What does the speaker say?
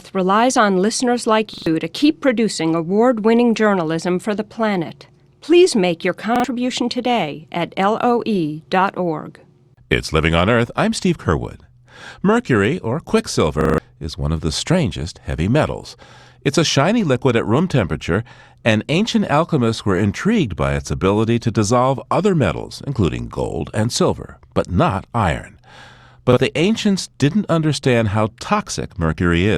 relies on listeners like you to keep producing award winning journalism for the planet. Please make your contribution today at loe.org. It's Living on Earth. I'm Steve Curwood. Mercury, or quicksilver, is one of the strangest heavy metals. It's a shiny liquid at room temperature, and ancient alchemists were intrigued by its ability to dissolve other metals, including gold and silver, but not iron. But the ancients didn't understand how toxic mercury